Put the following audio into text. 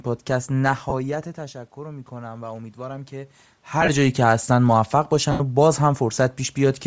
پادکست نهایت تشکر رو میکنم و امیدوارم که هر جایی که هستن موفق باشن و باز هم فرصت پیش بیاد